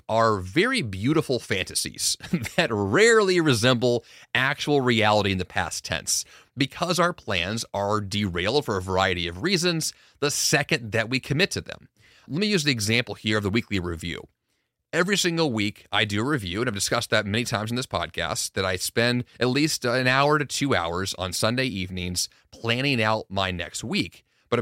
are very beautiful fantasies that rarely resemble actual reality in the past tense. Because our plans are derailed for a variety of reasons the second that we commit to them. Let me use the example here of the weekly review. Every single week, I do a review, and I've discussed that many times in this podcast. That I spend at least an hour to two hours on Sunday evenings planning out my next week. But a